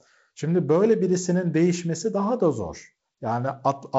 Şimdi böyle birisinin değişmesi daha da zor. Yani at,